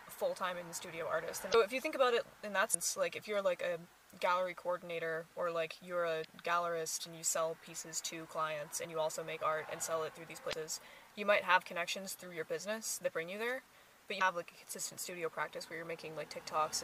full-time in the studio artist. They So if you think about it in that sense, like if you're like a gallery coordinator or like you're a gallerist and you sell pieces to clients and you also make art and sell it through these places, you might have connections through your business that bring you there, but have like a consistent studio practice where you're making like TikToks